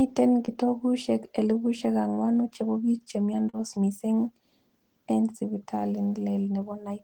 Miten gitoogusyiek 4,000 chebo biik cheniondos mising' en sipitalil nelel nebo